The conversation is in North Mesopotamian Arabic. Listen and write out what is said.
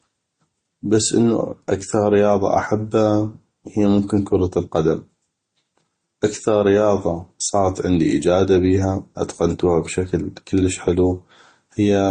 بس انو اكثغ رياضه احبه هيه رياضه كرة القدم اكثغ رياضه صاغت عندي اجاده بيها اتقنتوها بشكل كلش حلو هي